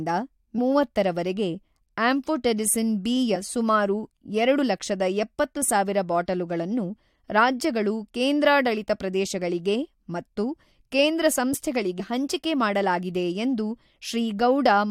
ಮೂವತ್ತರವರೆಗೆ amphotericin B ಯ ಸುಮಾರು ಎರಡು ಲಕ್ಷದ ಎಪ್ಪತ್ತು ಸಾವಿರ ಬಾಟಲುಗಳನ್ನು ರಾಜ್ಯಗಳು ಕೇಂದ್ರಾಡಳಿತ ಪ್ರದೇಶಗಳಿಗೆ ಮತ್ತು ಕೇಂದ್ರ ಸಂಸ್ಥೆಗಳಿಗೆ ಹಂಚಿಕೆ ಮಾಡಲಾಗಿದೆ ಎಂದು ಶ್ರೀ ಗೌಡ